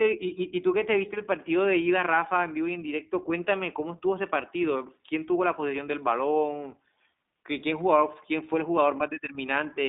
te, y, y- y tú qué te viste el partido de ida, Rafa, en vivo y en directo? Cuéntame cómo estuvo ese partido, quién tuvo la posesión del balón, ¿Qui- quién jugador, quién fue el jugador más determinante.